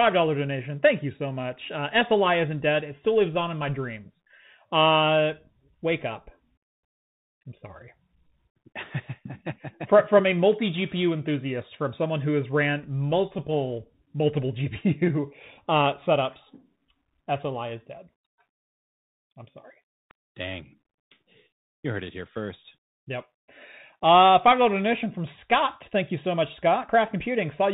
five dollar donation. Thank you so much. Uh, SLI isn't dead. It still lives on in my dreams. Uh, wake up. I'm sorry. from, from a multi GPU enthusiast, from someone who has ran multiple multiple GPU uh, setups, SLI is dead. I'm sorry. Dang, you heard it here first. Yep. Uh, five dollar donation from Scott. Thank you so much, Scott. Craft Computing saw